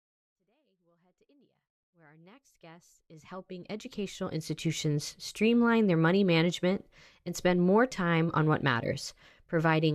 Today, we'll head to India, where our next guest is helping educational institutions streamline their money management and spend more time on what matters providing